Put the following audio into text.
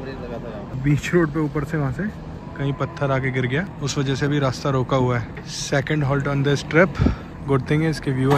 बीच road पे ऊपर से वहाँ से कहीं पत्थर आके गिर गया उस वजह से भी रास्ता रोका हुआ है second halt on this trip good thing है इसके व्यू